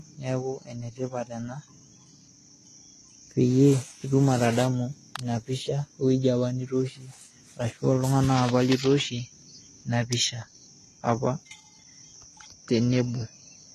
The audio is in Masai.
, pee itum atadamu eweji apa nitooshie inapisha.